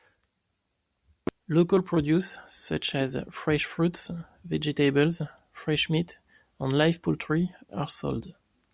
Local produce such as fresh fruits, vegetables, fresh meat and live poultry are sold.